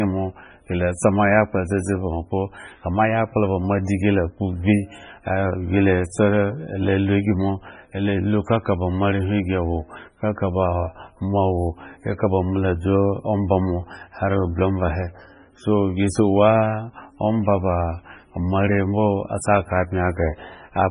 mo, gi la tsa mo yakpla dzadzi ba raŋ kpo ka ma yakpla ba moadigi la kpo ugbi ah gi la tso lo la lu ygi moa gi lalu keka ba moarehwin gi awo, keka ba mo awo, keka ba mo awo, keka bamo la dzu omba mo hare bli omba he so gi se wo omba ba moare mbo sa kabmye aghre